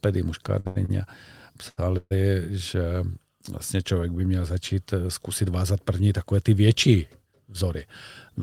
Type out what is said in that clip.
muškarině psali, že vlastně člověk by měl začít eh, zkusit vázat první takové ty větší vzory.